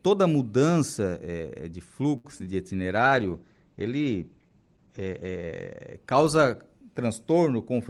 toda mudança é, de fluxo, de itinerário, ele é, é, causa transtorno, conflito